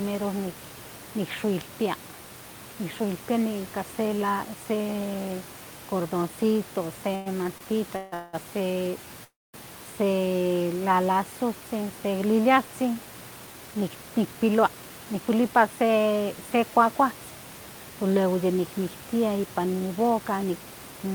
primero nik ikshkpia ishotelia nika se cordonsito se pialki se lalazoshin se lilia shkli nikpilua nipa se kuajkuazhin pues luego nijmiktia nika ni boca